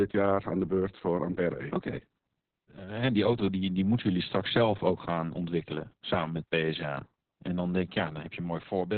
dit jaar aan de beurt voor Ampera E. Oké en eh, die auto die, die moeten jullie straks zelf ook gaan ontwikkelen. Samen met PSA. En dan denk ik, ja, dan heb je een mooi voorbeeld.